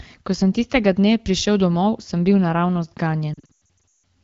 Ko sem tistega dne prišel domov, sem bil naravnost ganjen.